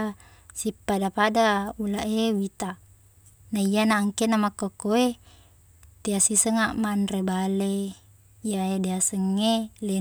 sippada-pada ulaq e wita. Na iyana engkena makkukue teasisengnga manre bale iyae diasengnge